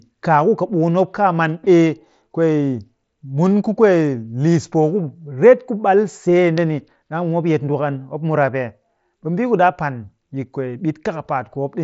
kaa ku kɨɓukun mop kaa man ee kwee mun ku kwee liis poo kuret ku ɓal see ndeni ɗang ɓe mop yet ndwakan, mop murap ee? Ɓe mbii ku ɗaa pan yi kwee ɓit kakapaat ku mop ɗi